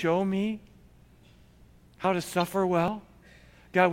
show me how to suffer well? God,